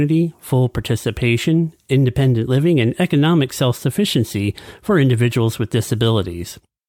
full participation, independent living, and economic self sufficiency for individuals with disabilities